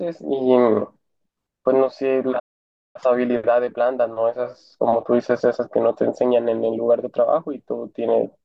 y, pues no sé, las habilidades blandas, ¿no? Esas, como tú dices, esas que no te enseñan en el lugar de trabajo y tú tienes